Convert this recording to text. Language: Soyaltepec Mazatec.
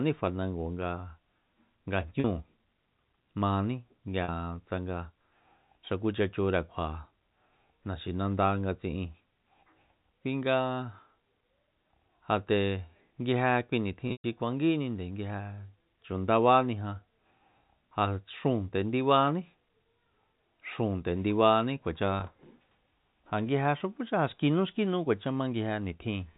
fanango nga- nga jñúu maní k'ia tsanga tsa kucha chure kjua naxinanda nga tsi'in kuin nga ja nde nguije kui nitjin xi kuanguínijni nguije chu nabánija ja xúun nde ndibaní-xúun nde ndibaní kuacha ja nguije xukucha ja xi nu xki nu kuacha ma nguije nitjin